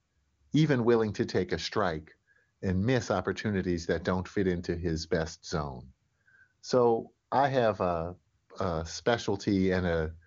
even willing to take a strike and miss opportunities that don't fit into his best zone. So I have a, a specialty and a,